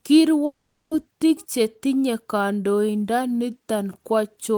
Kirwogutik chetinye kandoindaniton kwochon